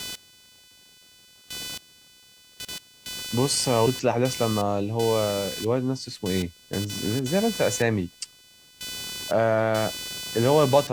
بص وصلت الاحداث لما اللي هو الواد نفسه اسمه ايه يعني ز- زي ما انسى اسامي آه اللي هو البطل